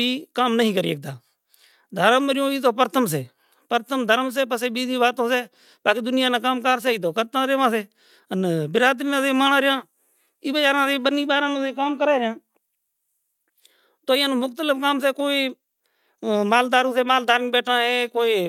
کام نہیں کری ھگتا۔ دھرم ما روئی ھی تو پرتم سے۔ پرتم دھرم سے پسی بیجی واتو سے۔ تاکہ ونیا نو کام کار سے تو کرتا رہیوا سے۔ ان برادری ما ان ماڑں رہیہ۔ ایبے اینا نی بننی بارم کام کرے ھے۔ تو اییونوں مختلف کام سے کوئی، کوئی مالدار ھے کوئی مال دھارین بیٹھا ھے، کوئی